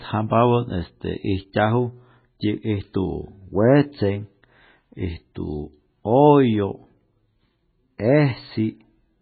jampapä't este ijtyaju ti'yäk ijtu wetzek, ijtu oyo', ejsi,